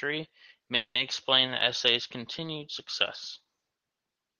history may explain the essay's continued success.